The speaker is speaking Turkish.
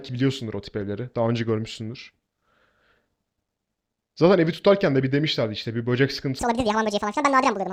Belki biliyorsundur o tip evleri. Daha önce görmüşsündür. Zaten evi tutarken de bir demişlerdi işte bir böcek sıkıntısı olabilir diye hamam böceği falan filan. Ben nadiren buluyordum